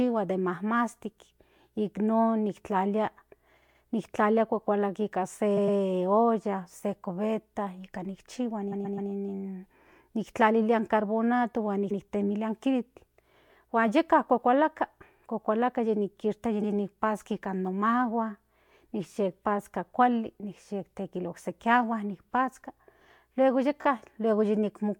de mamastik non niktlalia kuakalaka nika se olla se cubeta nika nikchihua niktlalilia in carbonato huan tekilia in kilitl huan yeka kuakalaka yini kishtia nika no mahuan ni pazkal kuali okteki okseki agua huan nikpzka luego yeka yimokuiti